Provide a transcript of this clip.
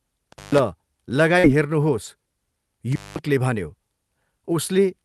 ल, लगाइहेर्नुहोस्,' युवकले भन्यो। उसले